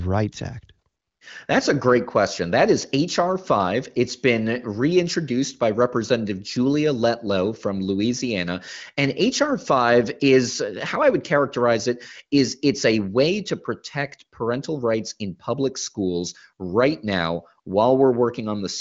Rights Act? That's a great question. That is H.R. 5. It's been reintroduced by Representative Julia Letlow from Louisiana. And H.R. 5 is how I would characterize it is it's a way to protect parental rights in public schools right now while we're working on the